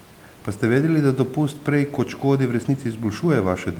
Pa ste vedeli, da dopust prej kot škodi, v resnici izboljšuje vaše